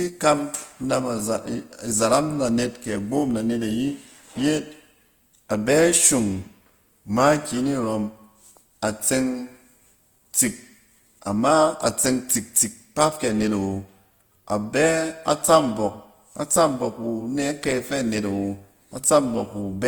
fi kam inam izaram na net kɔ agboom na net ayi yet abɛ ashung makiyi ni rɔm, a tseng tsik ama atseng tsik-tsik kpaf kɛ net awo. Abɛ atsambɔk, a tsɔmbɔk wu nɛ kai afɛ net awo. A tsambɔk wu